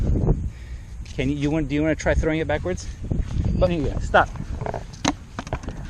Can you, you want? Do you want to try throwing it backwards? Stop.